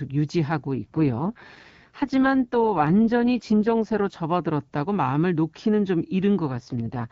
유지하고 있고요. 하지만 또 완전히 진정세로 접어들었다고 마음을 놓기는 좀 이른 것 같습니다.